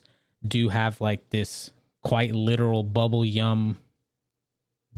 do have like this quite literal bubble yum